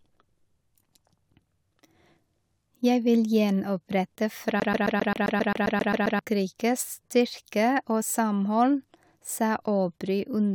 - Jeg vil gjenopprette Frankrikes styrke og samhold, sa Aubry under